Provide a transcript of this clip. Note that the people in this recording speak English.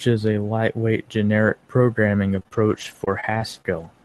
is a lightweight generic programming approach for Haskell.